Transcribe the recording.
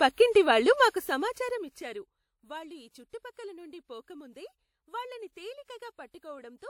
పక్కింటి వాళ్ళు మాకు సమాచారం ఇచ్చారు, వాళ్ళు ఈ చుట్టుపక్కల నుండి పోక ముందే, వాళ్ళని తేలికగా పట్టుకోవడంతో